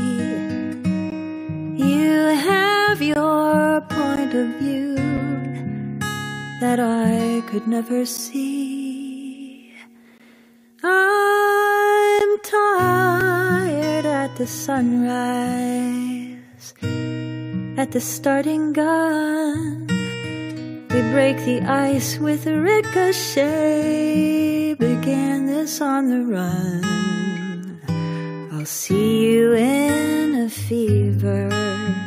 You have your point of view that I could never see. the sunrise at the starting gun. We break the ice with a ricochet. Began this on the run. I'll see you in a fever,